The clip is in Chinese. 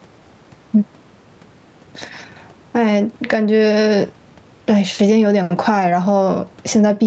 哎，感觉，哎，时间有点快，然后现在毕